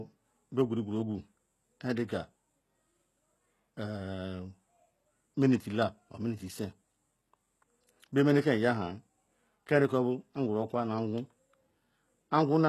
bia equrieqwuru eqwu nhe dika minute la or ninute ise, bemekam yaha karikobu anqweru okwukwo anu anqwu, anqwula